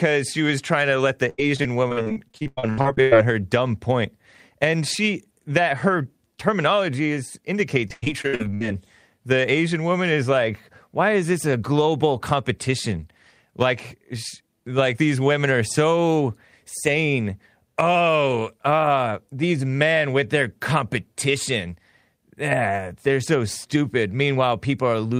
because she was trying to let the Asian woman keep on harping on her dumb point. And she that her terminology is indicates hatred of men. The Asian woman is like, why is this a global competition? Like like these women are so sane. Oh, uh, these men with their competition. Yeah, they're so stupid. Meanwhile, people are